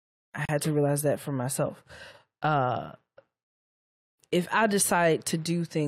I had to realize that for myself. Uh, if I decide to do